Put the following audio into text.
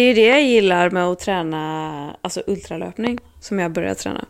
är det jag gillar med att träna alltså ultralöpning som jag började träna.